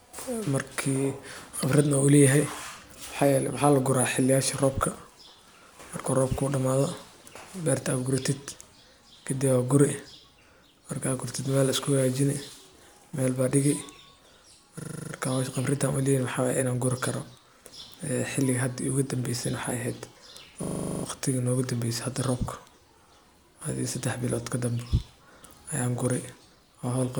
dhulka. Marka